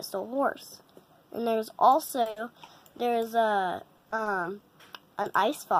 crystal horse. And there's also, there's a, um, an ice